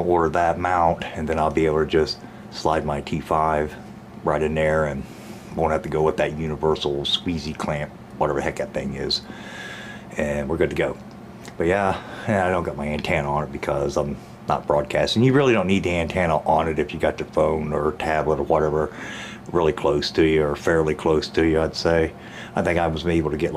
to order that mount and then I'll be able to just slide my T5 right in there and won't have to go with that universal squeezy clamp, whatever the heck that thing is. And we're good to go. But yeah, I don't got my antenna on it because I'm not broadcasting. You really don't need the antenna on it if you got your phone or tablet or whatever really close to you or fairly close to you, I'd say. I think I was able to get